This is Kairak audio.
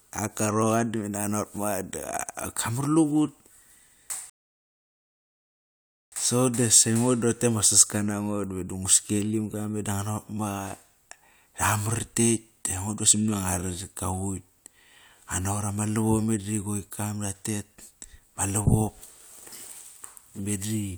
Ak go roqa ka mat lugut sop das aingo da roqot ama sas ka nango meda ngu skelim ga, meda ngut naqot maqa. Amar tekt da aingo. Nguat naqot ama lavop meda ri go ikam ra tet ma lavop. Meda